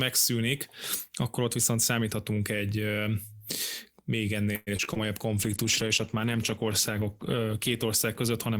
megszűnik, akkor ott viszont számíthatunk egy, még ennél is komolyabb konfliktusra, és ott már nem csak országok, két ország között, hanem